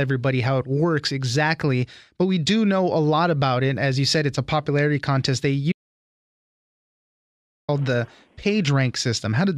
everybody how it works exactly, but we do know a lot about it. As you said, it's a popularity contest. They used called the PageRank system. How did